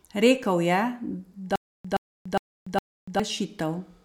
Rekel je, da rešitev.